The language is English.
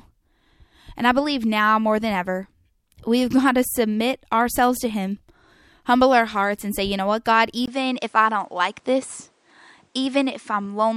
And I believe now more than ever, we've got to submit ourselves to Him, humble our hearts, and say, you know what, God, even if I don't like this, even if I'm lonely,